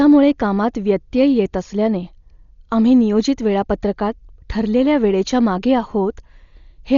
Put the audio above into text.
पावसामुळे कामात व्यत्यय येत असल्याने आम्ही नियोजित वेळापत्रकात ठरलेल्या वेळेच्या मागे आहोत हे